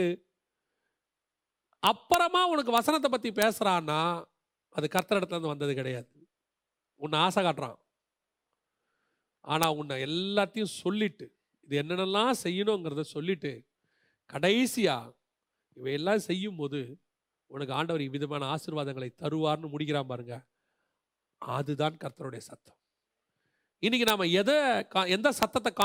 அப்புறமா உனக்கு வசனத்தை பற்றி பேசுகிறான்னா அது கர்த்தர் இடத்துலேருந்து வந்தது கிடையாது உன்னை ஆசை காட்டுறான் ஆனால் உன்னை எல்லாத்தையும் சொல்லிட்டு இது என்னென்னலாம் செய்யணுங்கிறத சொல்லிட்டு கடைசியாக இவையெல்லாம் செய்யும்போது உனக்கு ஆண்டவர் இவ்விதமான ஆசீர்வாதங்களை தருவார்னு முடிக்கிறான் பாருங்க அதுதான் கர்த்தருடைய சத்தம் இன்றைக்கி நாம் எதை கா எந்த சத்தத்தை